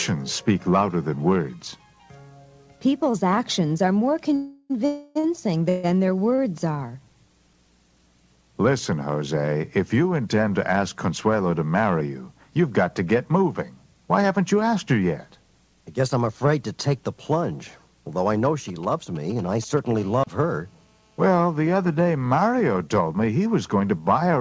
Actions speak louder than words. People's actions are more convincing than their words are. Listen, Jose, if you intend to ask Consuelo to marry you, you've got to get moving. Why haven't you asked her yet? I guess I'm afraid to take the plunge, although I know she loves me, and I certainly love her. Well, the other day Mario told me he was going to buy a